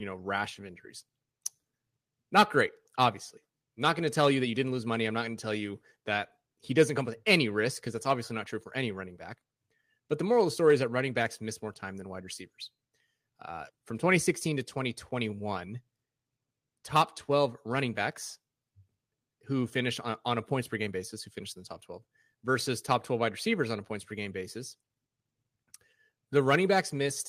know, rash of injuries. Not great, obviously. not going to tell you that you didn't lose money. I'm not going to tell you that he doesn't come with any risk because that's obviously not true for any running back. But the moral of the story is that running backs miss more time than wide receivers. Uh, from 2016 to 2021, top 12 running backs who finished on, on, a points per game basis, who finished in the top 12, versus top 12 wide receivers on a points per game basis, the running backs missed